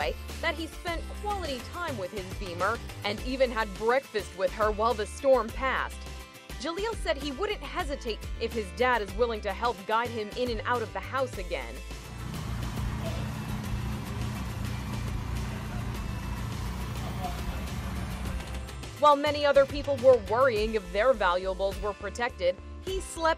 that he spent quality time with his Beamer and even had breakfast with her while the storm passed. Jalil said he wouldn't hesitate if his dad is willing to help guide him in and out of the house again. While many other people were worrying if their valuables were protected, he slept